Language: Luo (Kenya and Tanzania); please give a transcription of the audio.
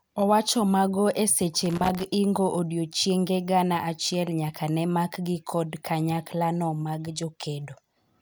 owacho mago eseche mag ingo odiochienge gana achiel nyaka ne makgi kod kanyakla no mag jokedo